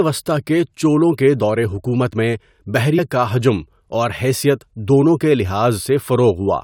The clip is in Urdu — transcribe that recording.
وسطیٰ کے چولوں کے دور حکومت میں بحریہ کا حجم اور حیثیت دونوں کے لحاظ سے فروغ ہوا۔